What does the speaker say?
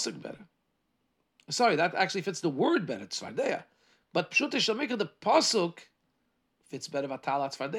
better. Sorry, that actually fits the word better. Tzvardeya, but pshut shamika the pasuk fits better. Vatalat tzvardeya,